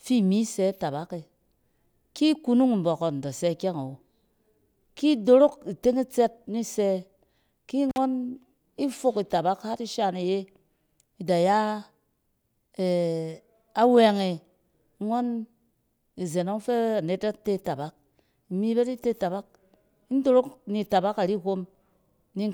fi mi sɛ itabak e ki kunung mbↄk ngↄn da sɛ kyɛng awo. Ki dorok iteng itsɛt ni sɛ ki ngↄn ifok itabak har ishan iye ida ya awɛng e. Ngↄn, izeng ↄng fɛ anet da te tabak, imi ba di te tabak, in dorok ni itabak ari hom ni